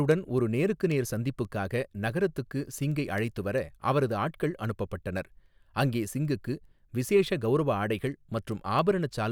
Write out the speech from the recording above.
அவருடன் ஒரு நேருக்கு நேர் சந்திப்புக்காக நகரத்துக்கு சிங்கை அழைத்து வர அவரது ஆட்கள் அனுப்பப்பட்டனர், அங்கே சிங்குக்கு 'விசேஷ கௌரவ ஆடைகள்' மற்றும் ஆபரணச்